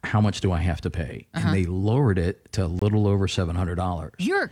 How much do I have to pay? Uh-huh. And they lowered it to a little over seven hundred dollars. You're